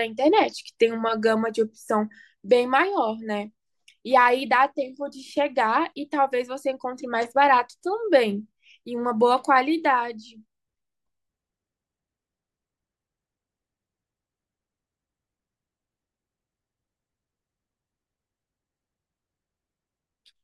na internet, que tem uma gama de opção bem maior, né? E aí dá tempo de chegar e talvez você encontre mais barato também. E uma boa qualidade.